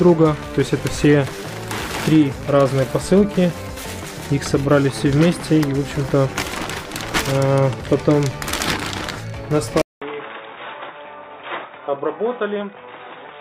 друга, то есть это все три разные посылки, их собрали все вместе, и, в общем-то, э, потом на стадии их обработали,